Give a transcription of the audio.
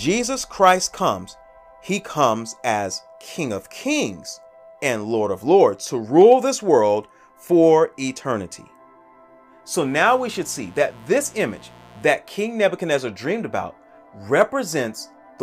Jesus Christ comes, he comes as King of Kings and Lord of Lords to rule this world for eternity. So now we should see that this image that King Nebuchadnezzar dreamed about represents